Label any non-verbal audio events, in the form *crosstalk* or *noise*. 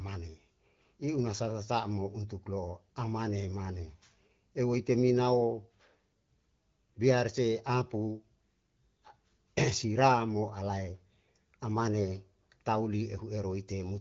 amane i una sa samo untuk lo'o amane mane eu iteminao biar si apu *noise* siramo alae amane tau li ehu eru ite